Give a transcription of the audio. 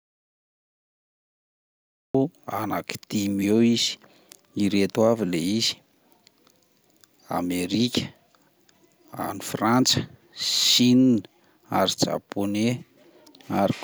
aho anaky dimy eo izy, ireto avy le izy Amerique, any Frantsa, Chine ary Japoney, ary